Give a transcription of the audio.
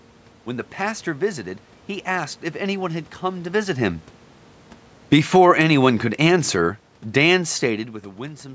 When the pastor visited, he asked if anyone had come to visit him. Before anyone could answer, Dan stated with a winsome